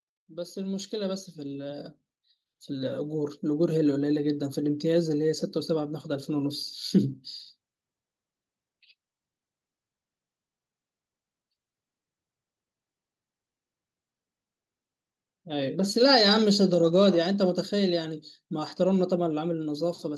بس المشكله بس في ال... في الاجور الاجور هي اللي قليله جدا في الامتياز اللي هي سته وسبعه بناخد 2000 ونص أيوة. بس لا يا عم مش الدرجات دي. يعني انت متخيل يعني مع احترامنا طبعا لعامل النظافه